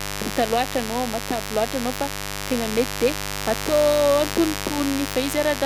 bota loatra anao, matavy loatra anao, fa tegna mety de atao atonontonony fa izy